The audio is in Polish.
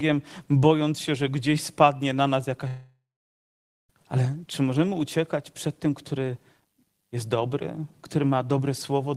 bojąc się, że gdzieś spadnie na nas jakaś Ale czy możemy uciekać przed tym, który jest dobry, który ma dobre słowo